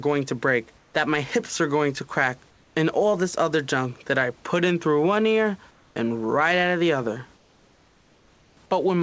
going to break, that my hips are going to crack, and all this other junk that I put in through one ear and right out of the other. But when